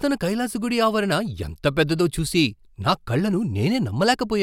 కైలాస గుడి ఆవరణ ఎంత పెద్దదో చూసి నా కళ్ళను నేనే నమ్మలేకపోయాను.